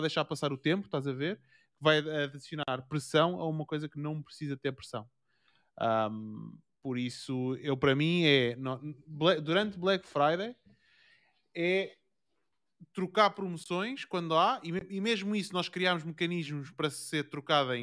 deixar passar o tempo, estás a ver? Vai adicionar pressão a uma coisa que não precisa ter pressão. Um, por isso, eu para mim é durante Black Friday é trocar promoções quando há, e, e mesmo isso nós criámos mecanismos para ser trocado